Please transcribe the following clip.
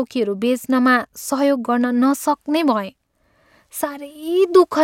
चौकीहरू बेच्नमा सहयोग गर्न नसक्ने भएँ। साह्रै दुःख